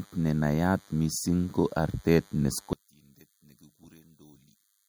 nenaiyat mising' koo artet ne scottindet nekikeuren dolly